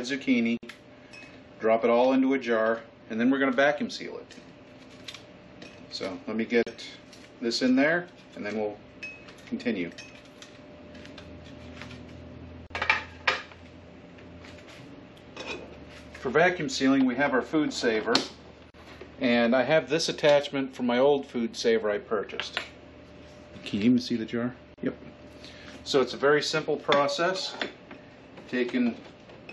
zucchini, drop it all into a jar, and then we're going to vacuum seal it. So let me get this in there, and then we'll continue. For vacuum sealing, we have our food saver, and I have this attachment from my old food saver I purchased. Can you even see the jar? Yep. So it's a very simple process. Take and